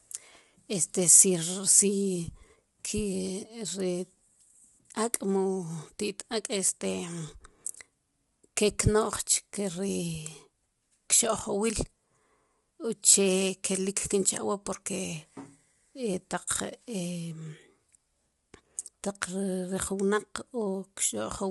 Este si ri si ki ri ak' mu ti'tak' este ke kno'j chkere kxo'jwil uche kelik kin cha'wa, porque taq taq ri ju wnaqo kxo'jwil